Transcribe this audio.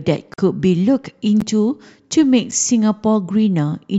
that could be look into to make Singapore greener in